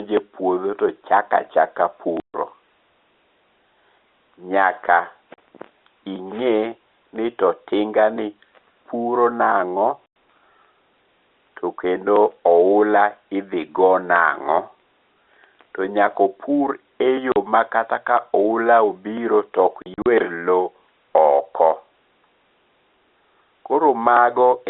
donje puotho to chako achaka puro, nyaka inge' ni to tingani puro nango' to kendo ohula ithi go nango', to nyaka opur e yo ma kata ka oula obiro to okywer low oko koro mago